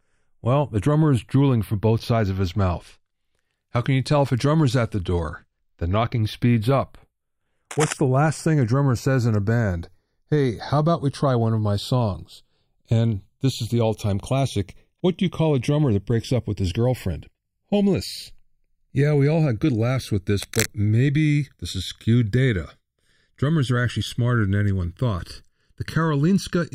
Well, the drummer is drooling from both sides of his mouth. How can you tell if a drummer's at the door? The knocking speeds up. What's the last thing a drummer says in a band? Hey, how about we try one of my songs? And this is the all time classic. What do you call a drummer that breaks up with his girlfriend? Homeless. Yeah, we all had good laughs with this, but maybe this is skewed data. Drummers are actually smarter than anyone thought. The Karolinska